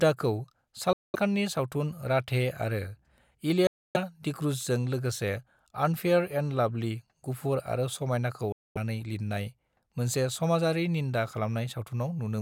हुड्डाखौ सलमान खाननि सावथुन, 'राधे' आरो इलियाना डिक्रूजजों लोगोसे 'अनफेयर एंड लवली', गुफुर आरो समायनाखौ लानानै लिरनाय मोनसे समाजारि निन्दा खालामनाय सावथुनाव नुनो